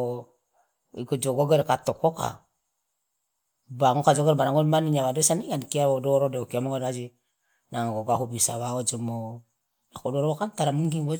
jogogere lo ka tokoka bank oka jogogere barang ngone mane nyawa desa nege an kia wo doro de wo de aje nanga gogahu bisa wa ojomo nako doroka kan tara mungkin wo